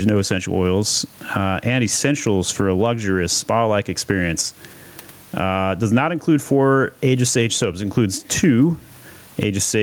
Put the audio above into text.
no essential oils. Uh, and essentials for a luxurious spa-like experience. Uh, does not include four HSH soaps. Includes two Age of Sage